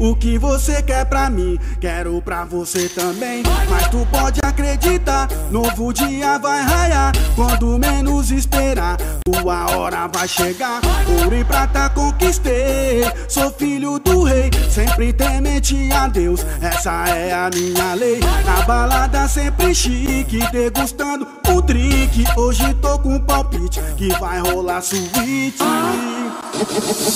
O que você quer pra mim, quero pra você também. Mas tu pode acreditar, novo dia vai raiar. Quando menos esperar, tua hora vai chegar. Ouro e prata tá conquistei, sou filho do rei. Sempre temente a Deus, essa é a minha lei. Na balada sempre chique, degustando o drink. Hoje tô com um palpite que vai rolar suíte. Ah,